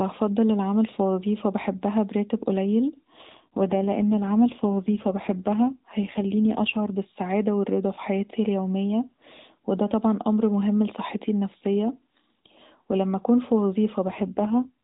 هفضل العمل في وظيفه بحبها براتب قليل ودا لأن العمل في وظيفه بحبها هيخليني اشعر بالسعاده والرضا في حياتي اليوميه ودا طبعا أمر مهم لصحتي النفسيه ولما اكون في وظيفه بحبها